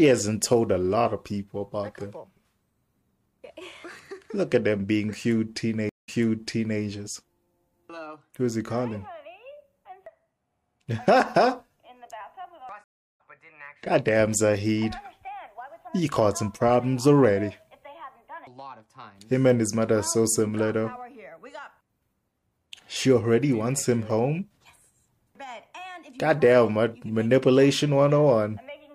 hasn't told a lot of people about them. Look at them being cute teenagers. Who is he calling? Goddamn Zahid. He caused some problems already. Him and his mother are so similar though. She already wants him home? Goddamn ma manipulation 101.